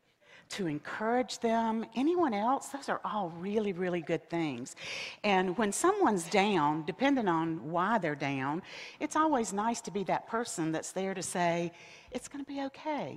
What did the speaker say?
to encourage them, anyone else, those are all really, really good things. And when someone's down, depending on why they're down, it's always nice to be that person that's there to say, it's going to be okay.